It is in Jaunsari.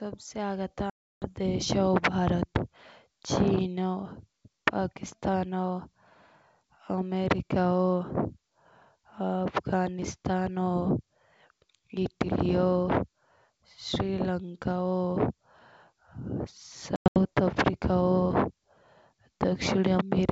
सबसे उम्र तो देस आओ भारत, खराब आओ चिन, पाकिस्तान, अमेरिका, रश, दक्षिण अफ्रीका,